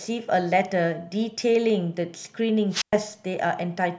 receive a letter detailing the screening tests they are entitled